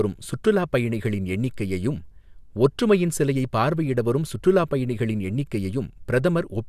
வரும் சுற்றுலாப் பயணிகளின் எண்ணிக்கையையும், ஒற்றுமையின் சிலையை பார்வையிட வரும் சுற்றுலாப் பயணிகளின் எண்ணிக்கையைும் பிரதமர்